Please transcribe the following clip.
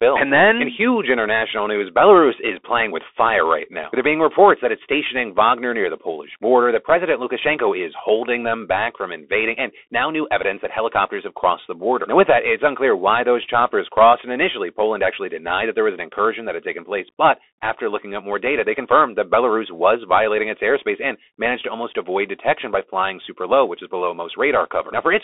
film. And then, in huge international news, Belarus is playing with fire right now. There being reports that it's stationing Wagner near the Polish border, that President Lukashenko is holding them back from invading, and now new evidence that helicopters have crossed the border. Now, with that, it's unclear why those choppers crossed, and initially, Poland actually denied that there was an incursion that had taken place, but after looking up more data, they confirmed that Belarus was violating its airspace and managed to almost avoid detection by flying super low, which is below most radar cover. Now, for its